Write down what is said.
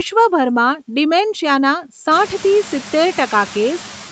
વિશ્વભરમાં ડિમેન્શિયાના સાઈઠથી સિત્તેર ટકા કેસ